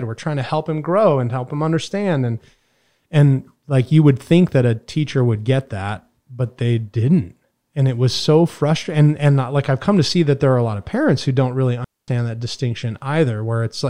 we're trying to help him grow and help him understand, and and like you would think that a teacher would get that, but they didn't, and it was so frustrating. And and not, uh, like I've come to see that there are a lot of parents who don't really understand that distinction either, where it's